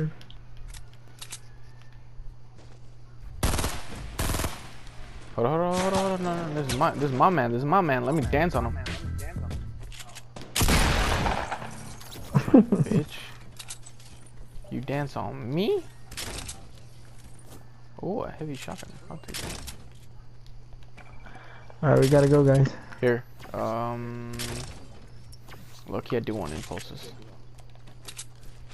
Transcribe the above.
Hold on, hold on, hold on, hold on. No, no, this is my, this is my man. This is my man. Let me dance on him. Bitch. You dance on me? Oh, a heavy shotgun. I'll take that. Alright, we gotta go, guys. Here. Um. Lucky I do want impulses.